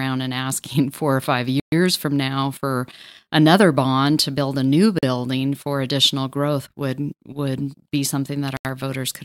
around and asking four or five years from now for another bond to build a new building for additional growth would would be something that our voters could